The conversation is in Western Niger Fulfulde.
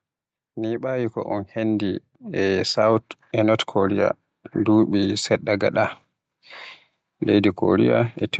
neɓaayi ko un hende e North Korea duɓi seɗɗa gaɗa. Leydi Korea e